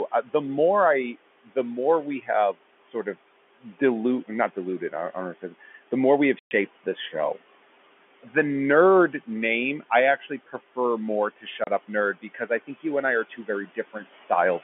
Uh, the more I, the more we have sort of dilute, not diluted. I, I don't know if it's the more we have shaped this show, the nerd name i actually prefer more to shut up nerd because i think you and i are two very different styles